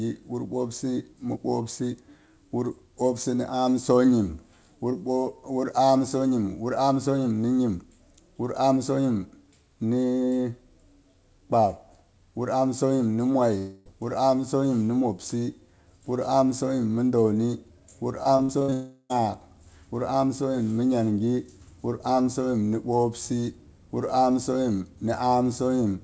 ɓwopsi, wur ɓwopsi ni amsonyim wur amsonyim, wur amsonyim mi nyim wur amsonyim ni kpab, wur amsonyim ni mwai, wur amsonyim ni mwopsi wur amsonyim ni dauni, wur amsonyim maak, wur amsonyim ni nyangi, wur ansonyim ni ɓwopsi, wur amsonyim ni amsonyim